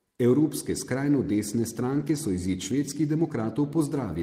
Evropske skrajno desne stranke so izid Švedskih demokratov pozdravile.